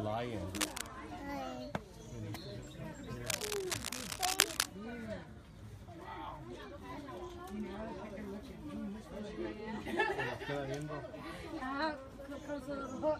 Lion. lion. lion. Wow. God, it's a